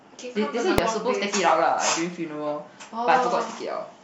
they they say you're supposed to take it out lah during funeral but I forgot to take it out